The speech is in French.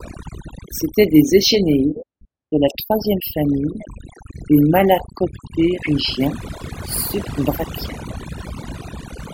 C'étaient des échénéïdes, de la troisième famille des malacoptérygiens subbrachiens.